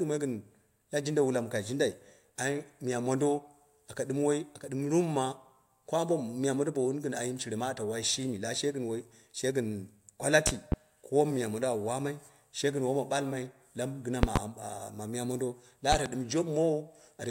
ɗumoi gɨn la jin wula mɨ kai jindai, ai miya mondo aka dɨm woi aka ɗɨm rumma ko ambo bo mmiya mondo shere ma ata wai shimi, la she gɨn woi, she gɨn kwalati ko miya mondo awu wamai she gɨn woma ɓalmai la gina ma ma miya mond la anta ɗɨm joɓimowo aba